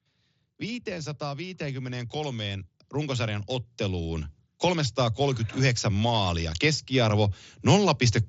553 runkosarjan otteluun 339 maalia, keskiarvo 0,61